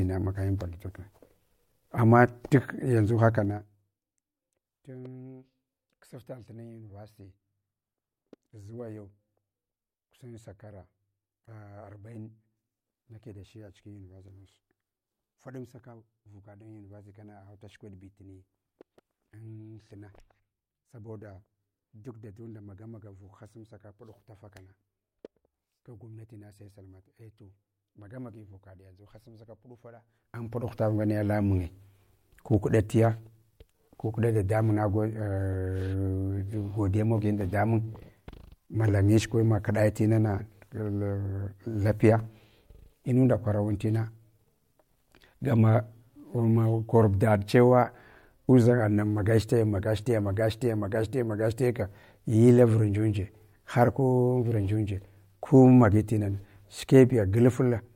na magai an polytechnic. Amma du yanʒu hakana, tun ksuftaɗ zuwa yau kusan shekara arbain nike dashi acikin university ufaɗamsa vukaɗ an university agha agha da shulkweɗ bitni, amthina saboda hashamsaka puɗ hutafakana kag gwamnati sai salamat. Ei to maga magi vukada yanʒu hashamsaka puɗu faɗa an puɗ hutaf angne lamunye, ye mogin dadamun, malayinch ko ma keɗau tina naɗ tapiya, inawandu kwara wuntuna, makordad chewa udʒangaɗna magach taya, magach taya, magach taya, magach taya, magach tayaka, yillan vurndʒu dʒe ko vurdʒudʒe ku magutina shkebiya, glafla,